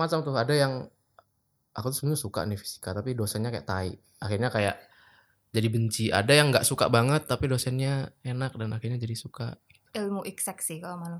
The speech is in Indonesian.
tuh ada yang aku tuh sebenarnya suka nih fisika tapi dosennya kayak tai akhirnya kayak jadi benci ada yang nggak suka banget tapi dosennya enak dan akhirnya jadi suka ilmu eksak sih kalau